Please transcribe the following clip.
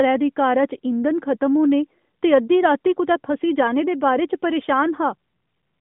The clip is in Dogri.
दी कारा च इंधन खतम होने ते अद्धी राती कुतै फसी जाने दे बारे च परेशान हा।